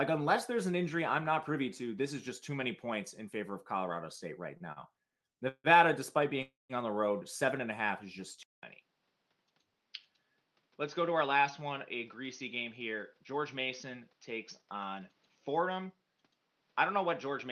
Like, unless there's an injury I'm not privy to, this is just too many points in favor of Colorado State right now. Nevada, despite being on the road, seven and a half is just too many. Let's go to our last one, a greasy game here. George Mason takes on Fordham. I don't know what George Mason needs to